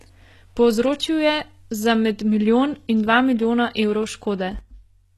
Povzročil je za med milijon in dva milijona evrov škode.